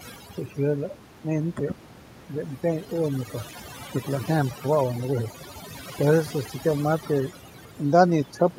laji laneng biu npiay u nip a nip lanjejemp kabau u bu naguiju ntonces kiau lamap ke nda nip tsap